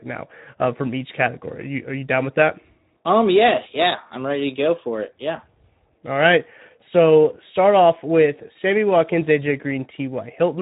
now uh, from each category. Are you, are you down with that? Um, yeah, yeah. I'm ready to go for it. Yeah. All right. So start off with Sammy Watkins, AJ Green, T.Y. Hilton.